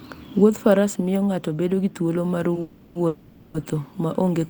Wuodh faras miyo ng'ato bedo gi thuolo mar wuotho ma onge